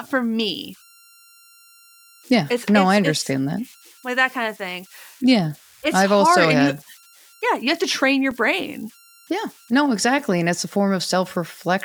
for me. Yeah. It's, no, it's, I understand that. Like that kind of thing. Yeah. It's I've hard. also had. You, yeah, you have to train your brain. Yeah, no, exactly. And it's a form of self reflection.